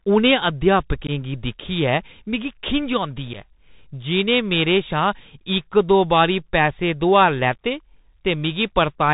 उ'नें अध्यापकें गी दिक्खियै मिगी खिंझ औंदी ऐ, जि'नें मेरे शा इक-दो बारी पैसे दोहार लैते ते मिगी परताए